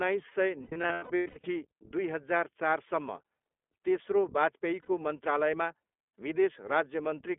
उन्नाइस सय निनानब्बेदेखि दुई हजार चारसम्म तेस्रो वाजपेयीको मन्त्रालयमा विदेश राज्य मन्त्रीका